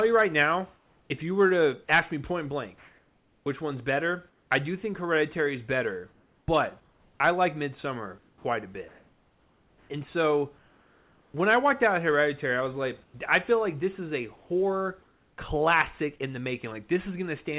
you right now, if you were to ask me point blank, which one's better, I do think Hereditary is better, but I like Midsommar quite a bit. And so when I walked out of Hereditary, I was like, I feel like this is a horror classic in the making. Like this is going to stand